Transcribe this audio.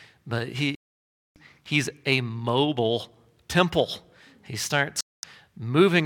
But he, he's a mobile temple. He starts moving